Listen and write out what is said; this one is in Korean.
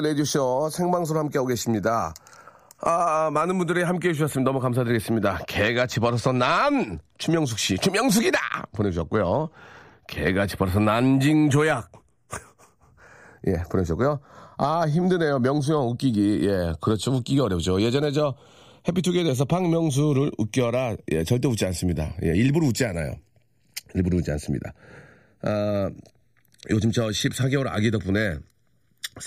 레디쇼 생방송 함께하고 계십니다. 아, 많은 분들이 함께 해주셨습니다. 너무 감사드리겠습니다. 개같이 벌어서 난! 추명숙 씨, 추명숙이다! 보내주셨고요. 개같이 벌어서 난징 조약. 예, 보내주셨고요. 아, 힘드네요. 명수형 웃기기. 예, 그렇죠. 웃기기 어렵죠. 예전에 저 해피투게더에서 박명수를 웃겨라. 예, 절대 웃지 않습니다. 예, 일부러 웃지 않아요. 일부러 웃지 않습니다. 아, 요즘 저 14개월 아기 덕분에